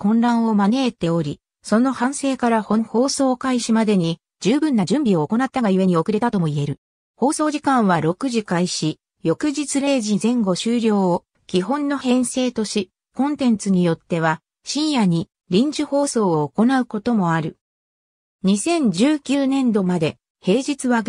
混乱を招いており、その反省から本放送開始までに十分な準備を行ったがゆえに遅れたとも言える。放送時間は6時開始、翌日0時前後終了を基本の編成とし、コンテンツによっては深夜に臨時放送を行うこともある。2019年度まで平日は